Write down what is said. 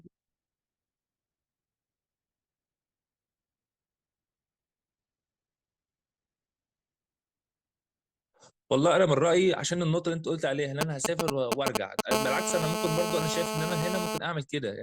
والله انا من رايي عشان النقطه اللي انت قلت عليها ان انا هسافر و- وارجع بالعكس انا ممكن برضو انا شايف ان انا هنا ممكن اعمل كده يعني